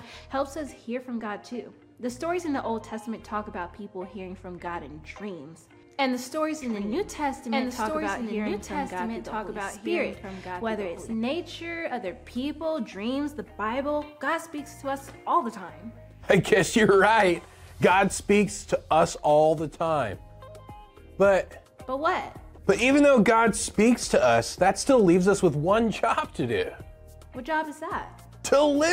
helps us hear from God too. The stories in the Old Testament talk about people hearing from God in dreams. And the stories in the New Testament talk about hearing from God through the Holy Spirit. Whether it's nature, other people, dreams, the Bible, God speaks to us all the time. I guess you're right. God speaks to us all the time. But. But what? But even though God speaks to us, that still leaves us with one job to do. What job is that? To